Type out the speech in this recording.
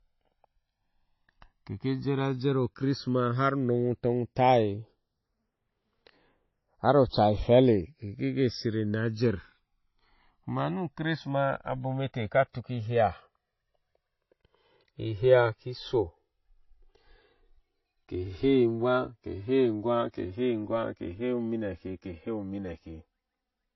ke jer a jero krisma her u one`kpepu utaye har a cha a hwele har ke royi nike shir kena ver kuma nu krima abonet`eh ka tuki lhee eheea ki shoke hee eguwa ke heenenw`a ke hee en'wa ke hee mineke ke he mineke.